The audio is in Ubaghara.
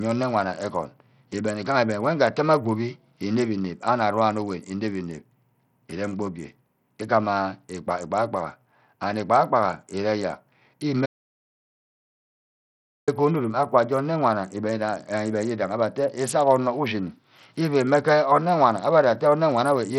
ene wana agun, igben igaha ugben, wor itame agwoibi inep-inep ana-nugu-anugi inep-inep irem gba obio igama igba-igbaha, and igba-igbaha ere eyerk, ime ke onu. rum aka ase ane-wana owidahi abbe atte isai onor ushini, aka ase ke onewana agbe atte